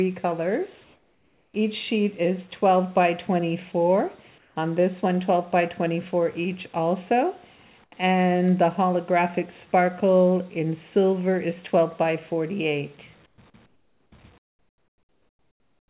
colors. Each sheet is 12 by 24. On this one, 12 by 24 each also. And the holographic sparkle in silver is 12 by 48.